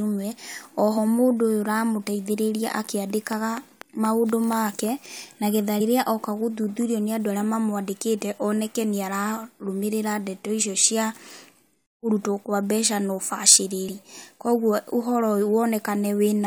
ciume. Oho mũndũ ũyũ ũramũteithĩrĩria akĩandĩkaga maũndũ make nĩgetha rĩrĩaoka gũthuthurio nĩ andũ arĩa mamwandĩkĩte oneke nĩararũmĩrĩra ndeto icio cia kũrutwo gwa mbeca na ũbacĩrĩri. Kũguo ũhoro ũyũ wonekane wĩna